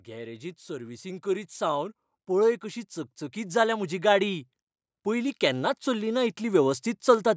गॅरेजींत servicing करीत सावन पळय कशी चकचकीत जाल्या म्हजी गाडी, पयलीं केन्नाच चल्लिना इतली वेवस्थीत चलता